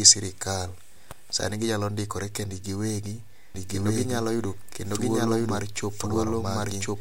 gi sirkal, ka ginyalo ndikore kendgi giwegi kendo ginyalo yudo thuolo mar chopo dwarogi